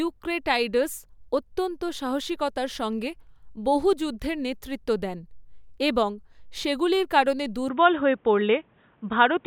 Eucratides অত্যন্ত সাহসিকতার সঙ্গে বহু যুদ্ধের নেতৃত্ব দেন, এবং সেগুলির কারণে দুর্বল হয়ে পড়লে,